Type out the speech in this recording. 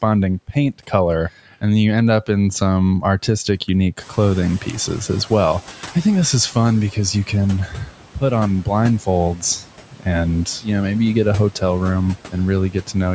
paint color, and you end up in some artistic, unique clothing pieces as well. I think this is fun because you can put on blindfolds and you know maybe you get a hotel room and really get to know